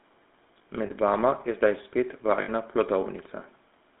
Med vama je zdaj spet vajina plodovnica.